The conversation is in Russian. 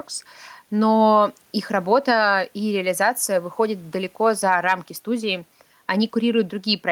Works, но их работа и реализация выходит далеко за рамки студии. Они курируют другие